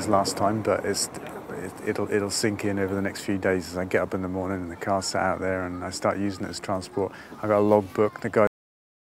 as last time, but it's, it, will it'll sink in over the next few days as I get up in the morning and the car's sat out there and I start using it as transport. I've got a log book. The guys